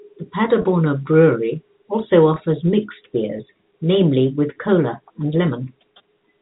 The Paderborner brewery also offers mixed beers, namely with Cola and Lemon.